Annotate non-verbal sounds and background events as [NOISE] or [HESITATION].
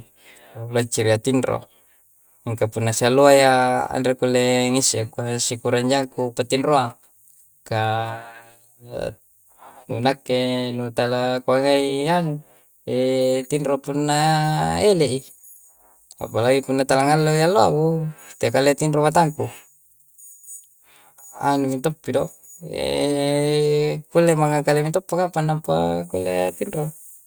lacciri'a tinro. Tapi punna sialloa yya, anre kulle ngisse'i angkua sikurang jaang kupattinorang. Ka [HESITATION] nu nakke nu tala kungai anu, [HESITATION] tinro punna ele'i. Apalagi punna tangngallo mi alloa, booh tea kalea tinro matangku anu mintoppi do' [HESITATION] kulle mangngang kalea mintoppa kapang nampa kulle attinro.